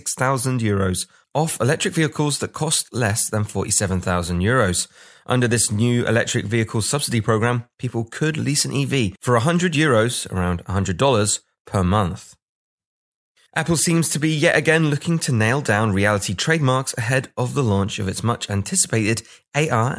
6,000 euros off electric vehicles that cost less than 47,000 euros. Under this new electric vehicle subsidy program, people could lease an EV for 100 euros, around $100 per month. Apple seems to be yet again looking to nail down reality trademarks ahead of the launch of its much anticipated AR